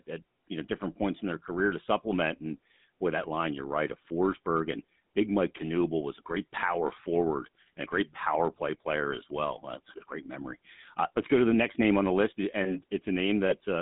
at you know different points in their career to supplement. And boy, that line you're right of Forsberg and Big Mike Knuble was a great power forward and a great power play player as well. that's a great memory. Uh, let's go to the next name on the list, and it's a name that's uh,